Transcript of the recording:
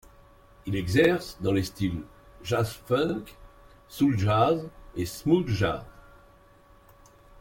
Il exerce dans les styles jazz-funk, soul jazz et smooth jazz.